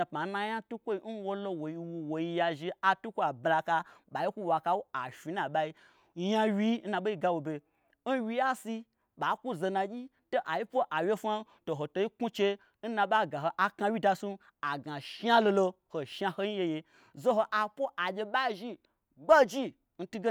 pma nna nya tukwoi nwolo woi wu woi yazhi atukwoa bmilaka ɓai kwu woakawu afnyi nan ɓai nya wyii nna ɓei gawobe nwyiasi ɓai kwu zonagyi toai pwo awyefwnam to hotei knwuche nna ɓagaho aknawyi da sum agna shnalolo hoi shna hoin yeye doho apwo agye ɓa zhi gbooji ntunge